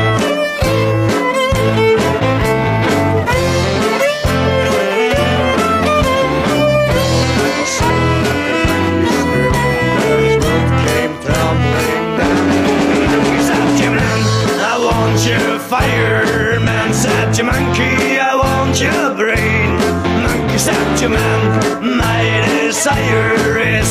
such monkey, I want your brain. Monkey, such a man, my desire is